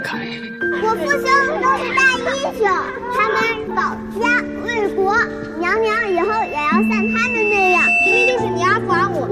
开。我父兄都是大英雄，他们保家卫国，娘娘以后也要像他们。